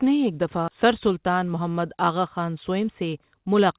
نے ایک دفعہ سر سلطان محمد آغاخان سوٸم سے ملاقات